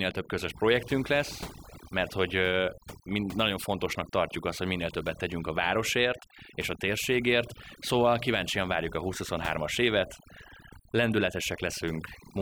több közös projektünk lesz, mert hogy mind, nagyon fontosnak tartjuk azt, hogy minél többet tegyünk a városért és a térségért, szóval kíváncsian várjuk a 2023-as évet, lendületesek leszünk,